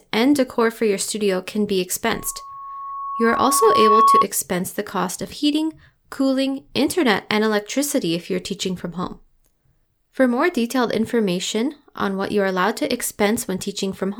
and decor for your studio can be expensed. You are also able to expense the cost of heating, cooling, internet, and electricity if you're teaching from home. For more detailed information on what you are allowed to expense when teaching from